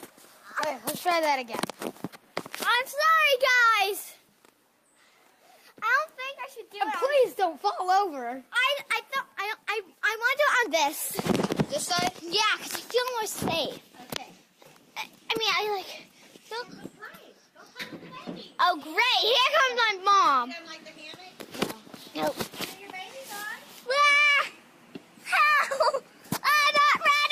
All right, let's try that again. I'm sorry, guys. I don't think I should do and it. Please don't fall over. I I thought I I I want to do it on this. This side? Yeah, cause I feel more safe. great. Here comes my mom. You like the hammock? No. Nope. Your baby's on? Ah! Help! I'm not ready